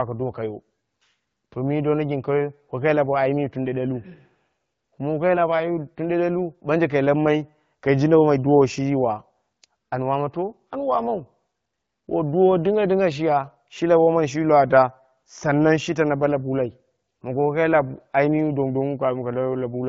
aka do kayo, to mi dona gɨn kayoi to wokaci laɓa ayimi tun ɗeɗelu mum woi kai lawa ayimu tun ɗeɗelu mum woi kai lawa ayimu tun ɗeɗelu ɓanje kai labmai kai jindai woma duwa shi yiwa, an waama to, an waamau to duwowo dinga dinga shi ya shi lawa womani shi iwa da sannan shi taana bo lab wulai mongo wokai lab ayimi dong dongnghu kapin ka takobo lab